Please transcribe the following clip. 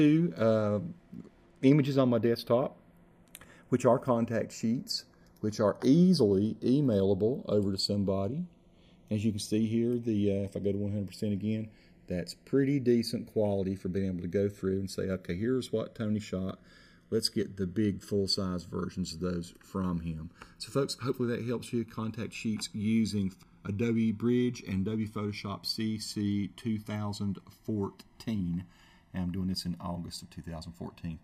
two uh, images on my desktop, which are contact sheets which are easily emailable over to somebody. As you can see here, the uh, if I go to 100% again, that's pretty decent quality for being able to go through and say, okay, here's what Tony shot. Let's get the big full-size versions of those from him. So folks, hopefully that helps you contact sheets using Adobe Bridge and Adobe Photoshop CC 2014. And I'm doing this in August of 2014.